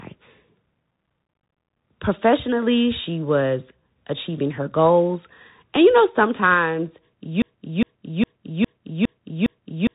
Professionally, she was achieving her goals. And you know, sometimes, usually,